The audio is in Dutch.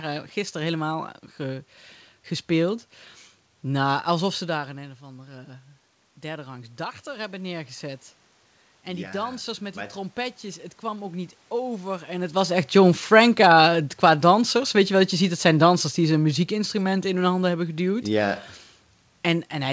waren gisteren helemaal eh, gespeeld. Nou, alsof ze daar een, een of andere eh, derde rangs dachter hebben neergezet. En die dansers met die trompetjes, het kwam ook niet over. En het was echt John Franka eh, qua dansers. Weet je wel, dat je ziet, het zijn dansers die zijn muziekinstrumenten in hun handen hebben geduwd. Ja. En, en hij